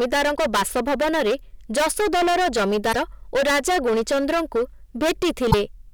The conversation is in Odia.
ଜମିଦାର ଙ୍କ ବାସଭବନରେ ଯଶୋଦଲର ଜମିଦାର ଓ ରାଜା ଗୁଣୀଚନ୍ଦ୍ରଙ୍କୁ ଭେଟିଥିଲେ ।